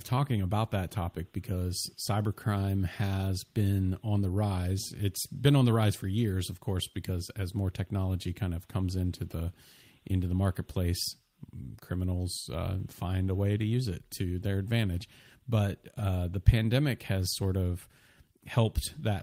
talking about that topic because cybercrime has been on the rise. It's been on the rise for years, of course, because as more technology kind of comes into the into the marketplace, criminals uh, find a way to use it to their advantage but uh, the pandemic has sort of helped that